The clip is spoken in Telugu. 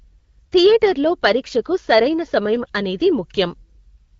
థియేటర్లో పరీక్షకు సరైన సమయం అనేది ముఖ్యం.